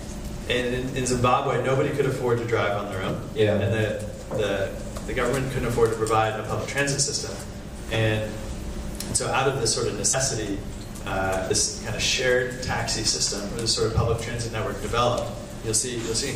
and in, in, Zimbabwe, nobody could afford to drive on their own. Yeah. And the, the, the government couldn't afford to provide a public transit system. And so out of this sort of necessity, uh, this kind of shared taxi system or this sort of public transit network developed, you'll see you'll see in